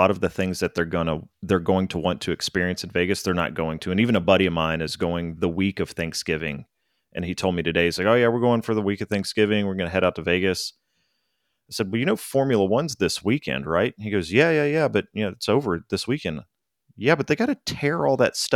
of the things that they're gonna they're going to want to experience in Vegas, they're not going to. And even a buddy of mine is going the week of Thanksgiving and he told me today, he's like, oh, yeah, we're going for the week of Thanksgiving. We're going to head out to Vegas. I said, well, you know, Formula One's this weekend, right? he goes, yeah, yeah, yeah. But, you know, it's over this weekend. Yeah, but they got to tear all that stuff